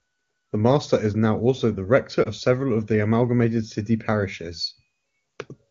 The Master is now also the rector of several of the amalgamated city parishes.